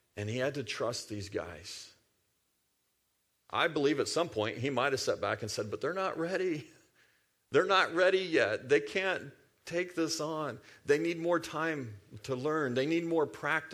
And he had to trust these guys. I believe at some point he might have sat back and said, But they're not ready. They're not ready yet. They can't take this on. They need more time to learn, they need more practice,